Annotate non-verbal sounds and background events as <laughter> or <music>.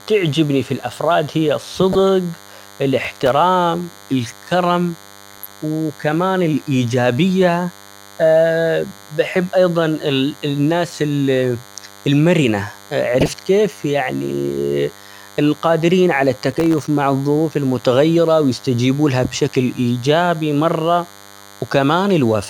تعجبني في الأفراد هي الصدق، الإحترام ،الكرم وكمان الإيجابية <hesitation> بحب أيضًا -ال- الناس ال <hesitation> المرنة عرفت كيف يعني <hesitation> القادرين على التكيف مع الظروف المتغيرة ،ويستجيبوا لها بشكل إيجابي مرة ، وكمان الوفاء،